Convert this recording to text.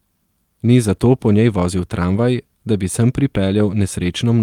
Ni zato po njej vozil tramvaj, da bi sem pripeljal nesrečno